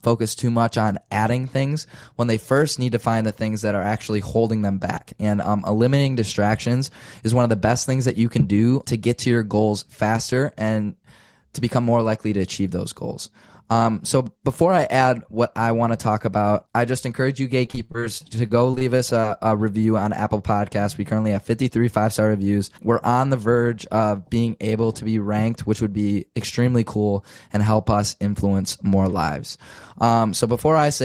focus too much on adding things when they first need to find the things that are actually holding them back. And um, eliminating distractions is one of the best things that you can do to get to your goals faster and to become more likely to achieve those goals. Um, so before I add what I want to talk about, I just encourage you gatekeepers to go leave us a, a review on Apple Podcasts. We currently have 53 five star reviews. We're on the verge of being able to be ranked, which would be extremely cool and help us influence more lives. Um, so before I say